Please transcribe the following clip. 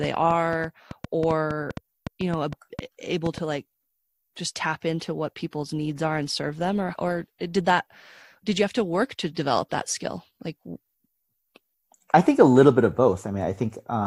they are or you know able to like just tap into what people's needs are and serve them or or eh, did that did you have to work to develop that skill like I think a little bit of both. I mean, I think um,